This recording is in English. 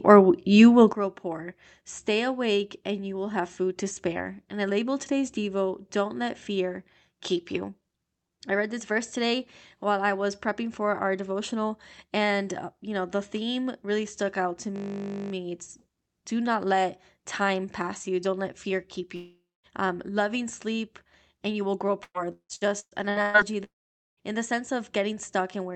or you will grow poor. Stay awake and you will have food to spare. And I label today's Devo, Don't Let Fear Keep You. I read this verse today while I was prepping for our devotional, and uh, you know, the theme really stuck out to me. It's do not let time pass you, don't let fear keep Um, loving sleep and you will grow poor. That's just an analogy in the sense of getting stuck in where you are.